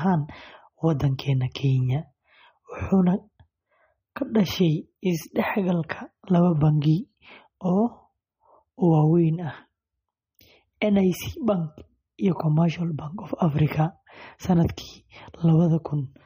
ahaan Kenya, wuxuuna ka dhashay isdhexgalka laba bangi oo waa weyn ahaa: NIC Bank iyo Commercial Bank of Africa[cs sanadkii lawadha kun